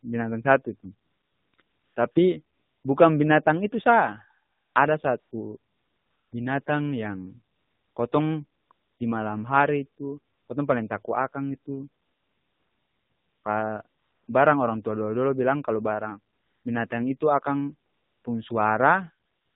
Binatang satu itu. Tapi bukang binatang itu sa. Ada satu binatang yang kotong di malam hari tu kotong paleng taku akang itu barang orang tua dolo-dolo bilang kalo barang binatang itu akang pung suara,